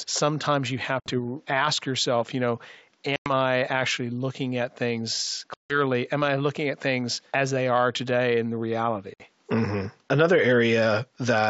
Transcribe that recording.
sometimes you have to ask yourself, you know, am I actually looking at things clearly? Am I looking at things as they are today in the reality? Mm-hmm. Another area that